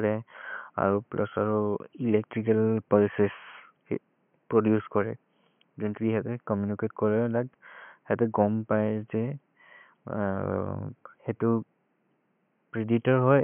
करे अरु प्लुस् अरु एलेच्त्रिचल् पुल्सेस् प्रोदुचे करे गेन्त्ल्य् हेते चोम्मुनिचते करे लिके हेते गोम् पये। जे हेतु प्रेदतोर् होइ